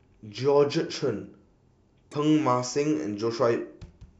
Georgette Chen Teng Mah Seng and Joshua Ip